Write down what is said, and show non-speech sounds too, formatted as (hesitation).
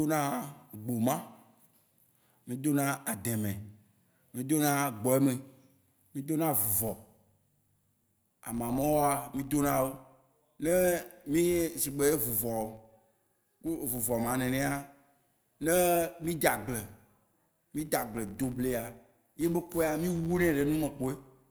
na gboma. Mí do na ademɛ, mi do na gbɔɛme, mí do na vuvɔ. Ama ma wóa, mí do na wó. (hesitation) sigbe be vuvɔ-vuvɔ ma nenea, ne mí da agble, mí da agble do blia, ye be kua, mí wú nae ɖe nu me kpoe.